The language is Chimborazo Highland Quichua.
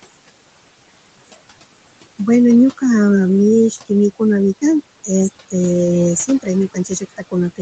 Bueno ñuka mishkui mikunami kan este siempre ñukanchik llacktakunapi